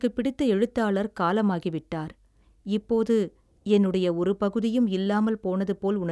பிடித்த எழுத்தாளர் காலமாகி விட்டார், இப்போது என்னுடைய ஒரு பகுதியும் இல்லாமல் போனது போல்